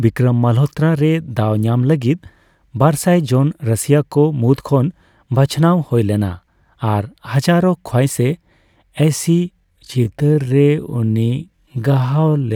ᱵᱤᱠᱠᱨᱚᱢ ᱢᱟᱞᱦᱳᱛᱛᱨᱟ ᱨᱮ ᱫᱟᱣᱧᱟᱢ ᱞᱟᱹᱜᱤᱫ ᱵᱟᱨᱥᱟᱭ ᱡᱚᱱ ᱨᱟᱹᱥᱤᱭᱟᱹ ᱠᱚ ᱢᱩᱫᱽ ᱠᱷᱚᱱ ᱵᱟᱪᱷᱱᱟᱣ ᱦᱳᱭ ᱞᱮᱱᱟ ᱟᱨ ᱦᱟᱡᱟᱨᱳ ᱠᱷᱳᱣᱟᱭᱥᱮᱱ ᱮᱭᱥᱤ ᱪᱤᱛᱟᱹᱨ ᱨᱮ ᱩᱱᱤ ᱜᱟᱦᱟᱣ